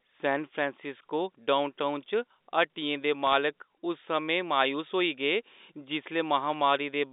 सैन Francisco downtown च हट्टियें दे मालक उस समें मायूस होई गे जिसलै महामारी दे